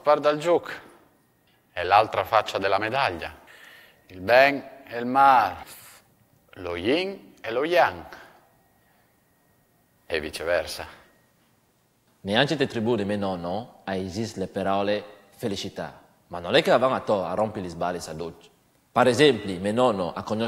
spar dal giuc. È l'altra faccia della medaglia. Il ben e il mal. Lo yin e lo yang. E viceversa. Negli ancient tribù di mio nonno esistono le parole felicità, ma non è che avevano a to a rompere gli sbagli a dolce. Per esempio, mio nonno ha conosciuto